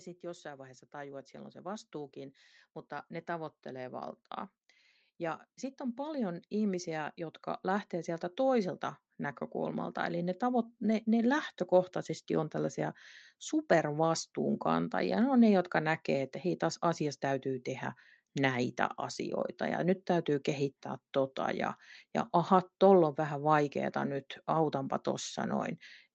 sitten jossain vaiheessa tajuaa, että siellä on se vastuukin, mutta ne tavoittelee valtaa. Ja sitten on paljon ihmisiä, jotka lähtee sieltä toiselta näkökulmalta, eli ne, tavo- ne, ne lähtökohtaisesti on tällaisia supervastuunkantajia. Ne on ne, jotka näkee, että hei, taas asiassa täytyy tehdä näitä asioita ja nyt täytyy kehittää tota ja, ja aha, tuolla on vähän vaikeaa nyt, autanpa tossa noin.